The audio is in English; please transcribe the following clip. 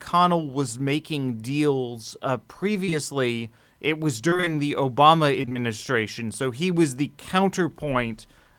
McConnell was making deals uh, previously, it was during the Obama administration. So he was the counterpoint